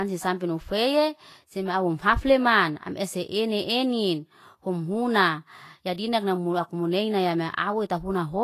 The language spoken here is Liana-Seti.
ansis sampe nufeye, seme aum hafleman am ese ene enin hum huna. Ya dinak namul akumuneina, ya me awet tafuna